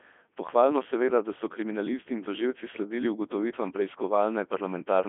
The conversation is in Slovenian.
Pohvalno seveda, da so kriminalisti in tožilci sledili ugotovitvam preiskovalne parlamentarne